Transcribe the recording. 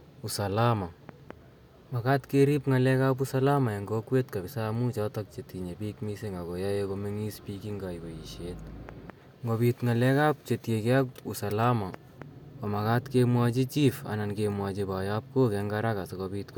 usalama. Makat kerip ng'alek ap usalama eng' kokweet missing' amu chotok che tinye gei ak piik missing' ako yae komeng'iss piik eng' kaiyweishet. Ngopiit ng'alek ap, chetinye gei ak usalama, komakat kemwachi chief ana kemwachi poyopkok eng' haraka si kopit